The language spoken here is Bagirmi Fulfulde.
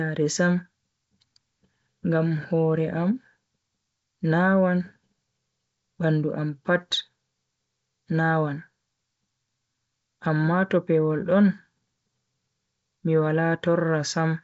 Sam ngam hore am nawan bandu am pat nawan. amma to pewol don mi Wala torra Sam.